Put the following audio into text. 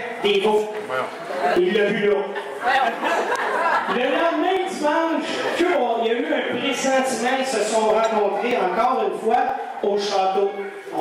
des veaux. Il l'a vu là. Le lendemain dimanche, il y a eu un pressentiment, ils se sont rencontrés encore une fois au château.